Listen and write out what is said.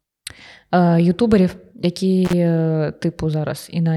Е, ютуберів, які, е, типу, зараз